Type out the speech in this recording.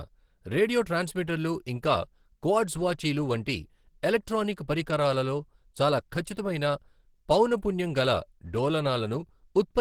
radio ట్రాన్స్మిటర్లు ఇంకా quartz వాచీలు వంటి ఎలక్ట్రానిక్ పరికరాలలో చాలా ఖచ్చితమైన పౌన పున్యం గల డోలనాలను ఉత్పత్తి